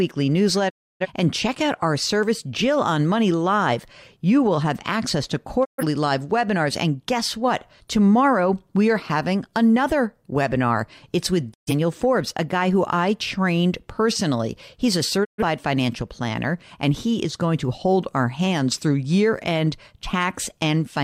weekly newsletter and check out our service, Jill on Money Live. You will have access to quarterly live webinars. And guess what? Tomorrow, we are having another webinar. It's with Daniel Forbes, a guy who I trained personally. He's a certified financial planner, and he is going to hold our hands through year end tax and